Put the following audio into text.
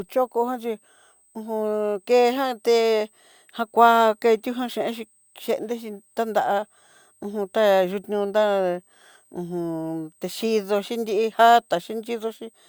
Jakuchoko ján chí ho o on kean té jakua kenti'ó jachenxi yendexhí, tandá'a uj tá yunió ndá uj texhidó xhinri hijáta xhi nridoxhí